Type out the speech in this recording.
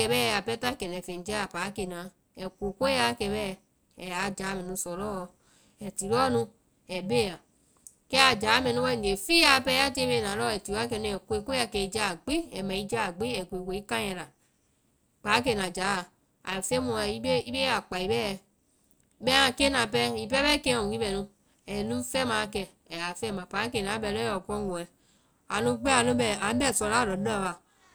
bɛɛ, a pɛɛ ta kɛndɛ́ feŋ jáa, páakenaa, ai kokoya kɛ bɛɛ, ai yaa jáa mɛnu sɔ lɔɔ, ɛɛ ti lɔɔ nu ɛe bea. Kɛ a jáa mɛnu wáegee, fiya pɛɛ ya tie bee na lɔɔ ai ti wa kɛ nu, koekoe wa kɛ i jáa gbi, ai ma i jáa gbi ai koekoe i kaŋɛ la. Páakena jáa, a- feŋ mu aa i bee a kpae bɛɛ, bɛimaã keŋna pɛɛ, hiŋi pɛɛ bɛɛ keŋɔ mu i bɛ nu, ɛi nu fɛma wa kɛ, ɛi yɛ fɛma, páakenaã bɛ lɔɔ yɔ kɔngɔɛ, amu gbi amu bɛ sɔna lɔndɔ́ɛ wa.